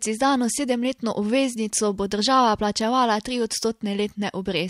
izdano sedemletno obveznico bo država plačevala triodstotne letne obresti.